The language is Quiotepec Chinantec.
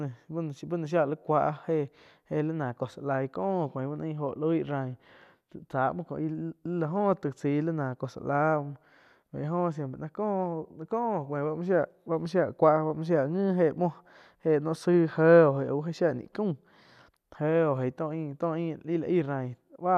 bá noh shía li cuáh éh-éh lí náh cosa laíh cóh oh cuain bá ain óho báh loih rain tsa muo íh-íh la góh taig chaí lí náh cosa láh muoh baíh oh siempre ná kó oh cuain ba no shia-ba no shia cuáh, ba no shía ngi éh muoh, éh noh zaig jéh oh lau shíah ní caum jé oh ein tó- to ain íh la aí rain bá